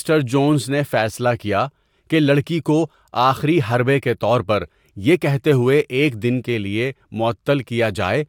mister Jones نے فیصلہ کیا کہ لڑکی کو 'آخری حربے' کے طور پر یہ کہتے ہوئے ایک دن کے لیےمعطل کیا جائے